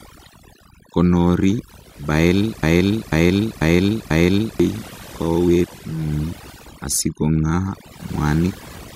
konori bile, kowet ngung asikongaa mwanik